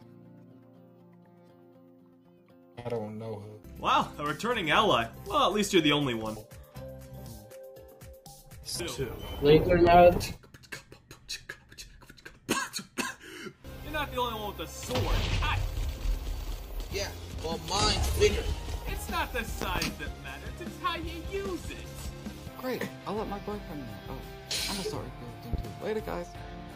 I don't know her. Wow, a returning ally. Well, at least you're the only one. Two. Later, lad. You're not the only one with a sword. Well, mine's bigger. It's not the size that matters, it's how you use it. Great, I'll let my boyfriend know. Oh, I'm sorry for looking too. Later, guys.